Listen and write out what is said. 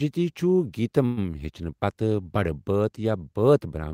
چُھ گیٖتم ہیٚچھنہٕ پتہٕ بٔڑِ بٲتھ یا بٲتھ بَناوٕنہِ